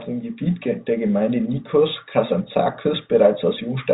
dem Gebiet der Gemeinde Nikos Kazantzakis bereits aus Jungsteinzeit